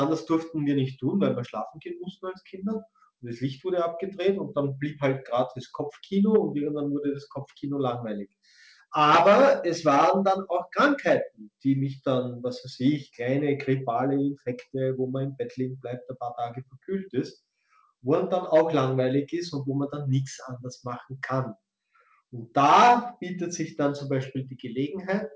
anderes durften wir nicht tun, weil wir schlafen gehen mussten als Kinder. Und das Licht wurde abgedreht und dann blieb halt gerade das Kopfkino und irgendwann wurde das Kopfkino langweilig. Aber es waren dann auch Krankheiten, die mich dann, was weiß ich, kleine grippale Infekte, wo man im Bett liegen bleibt, ein paar Tage verkühlt ist wo man dann auch langweilig ist und wo man dann nichts anders machen kann. Und da bietet sich dann zum Beispiel die Gelegenheit,